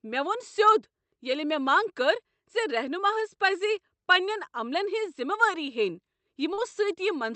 مےٚ وون سیوٚد ییٚلہ مےٚ منٛگ کٔر ز رہنماہس پزِ پنٛنٮ۪ن عملن ہٕنٛز ذمہ وٲری ہیٚنۍ ییٚمو سۭتۍ یہ